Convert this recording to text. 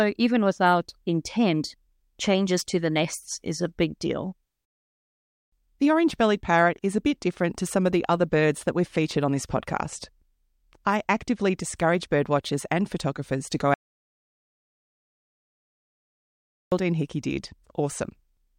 even without intent, changes to the nests is a big deal. The orange bellied parrot is a bit different to some of the other birds that we've featured on this podcast. I actively discourage birdwatchers and photographers to go out Geraldine Hickey did, awesome.